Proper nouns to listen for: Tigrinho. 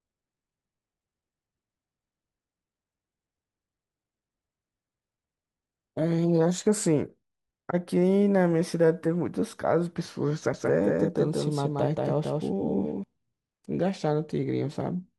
É, eu acho que assim, aqui na minha cidade teve muitos casos, pessoas até tentando se matar e tal, por gastar no tigrinho, sabe?